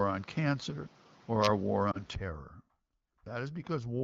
on cancer, or our war on terror. That is because